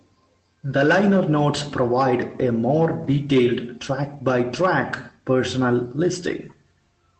The liner notes provide a more detailed track-by-track personnel listing.